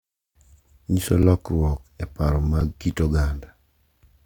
Nyiso lokruok e paro mag kit oganda